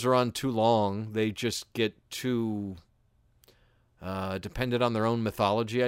are on too long, they just get too uh, dependent on their own mythology, I